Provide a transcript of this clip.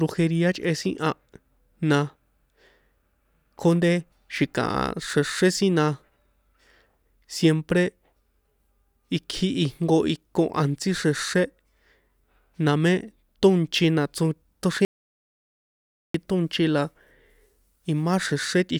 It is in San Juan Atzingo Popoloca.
brujeria ichꞌe sin na kjónde xi̱kaha xrexré sin na siempre ikjí ijnko iko a̱ntsí xre̱xre̱ na mé tónchi na tóxrie̱ha tónchi la imá xre̱xre̱